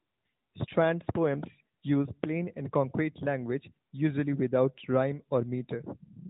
Strand's poems use plain and concrete language, usually without rhyme or meter.